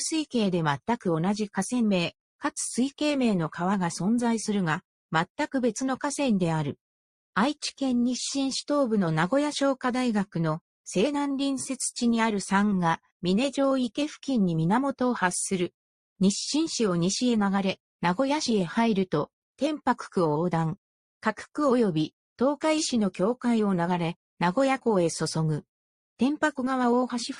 水系で全く同じ河川名、かつ水系名の川が存在するが、全く別の河川である。愛知県日進市東部の名古屋商科大学の西南隣接地にある山が、峰城池付近に源を発する。日清市を西へ流れ、名古屋市へ入ると、天白区を横断。各区及び東海市の境界を流れ、名古屋港へ注ぐ。天白川大橋付